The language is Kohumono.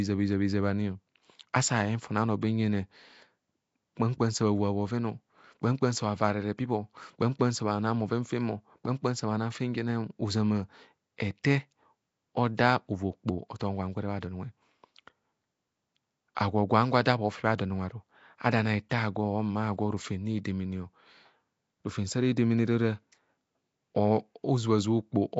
razebheʒabhezabhe ani. Ase ayeng fon ano benjene kpam kpam sa bhoa bhoven, kpam kpam sa bhavaare repibo. Kpam kpam sa bha anang bhoven fem mo, kpam kpam sa bha nang fenfene, oʒama ete odaạ ova okpoho othom gwan agwee bha don unwe. Agwo gwan gwa ada bhaofi bha don unwe ada anangete agwo or mma agwo nta rofem redemene. Rofem sa redemene re ozubha zubha okpoho